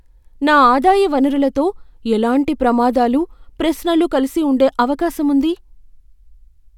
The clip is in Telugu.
నా ఆదాయ వనరులతో ఎలాంటి ప్రమాదాలు, ప్రశ్నలు కలిసి ఉండే అవకాశం ఉంది?